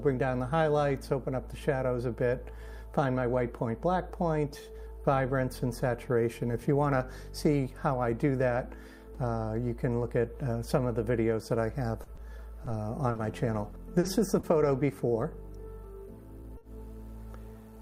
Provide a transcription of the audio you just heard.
bring down the highlights, open up the shadows a bit, find my white point, black point, vibrance and saturation. If you want to see how I do that, uh, you can look at uh, some of the videos that I have uh, on my channel. This is the photo before.